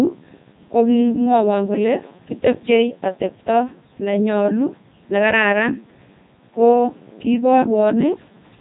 kokimwawon kole kitepchei atepto nenyolu. Nekararan ko kiiporwani